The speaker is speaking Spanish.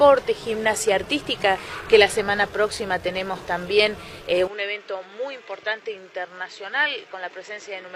deportes, gimnasia artística, que la semana próxima tenemos también eh, un evento muy importante internacional con la presencia de